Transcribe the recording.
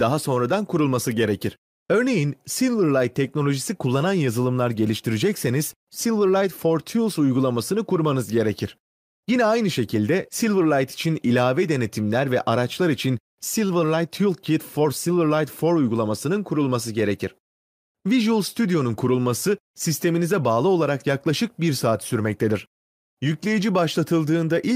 daha sonradan kurulması gerekir. Örneğin Silverlight teknolojisi kullanan yazılımlar geliştirecekseniz Silverlight for Tools uygulamasını kurmanız gerekir. Yine aynı şekilde Silverlight için ilave denetimler ve araçlar için Silverlight Toolkit for Silverlight 4 uygulamasının kurulması gerekir. Visual Studio'nun kurulması sisteminize bağlı olarak yaklaşık 1 saat sürmektedir. Yükleyici başlatıldığında ilk